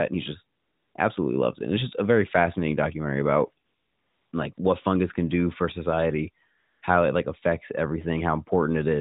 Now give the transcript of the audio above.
And he just absolutely loves it. And it's just a very fascinating documentary about like what fungus can do for society, how it like affects everything, how important it